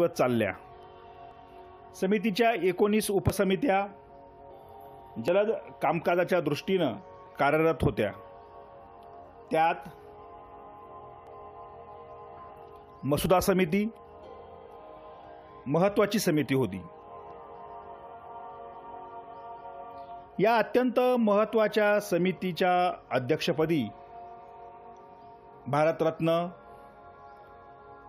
चालल्या समितीच्या एकोणीस उपसमित्या जलद कामकाजाच्या दृष्टीनं कार्यरत होत्या त्यात मसुदा समिती महत्त्वाची समिती होती या अत्यंत महत्त्वाच्या समितीच्या अध्यक्षपदी भारतरत्न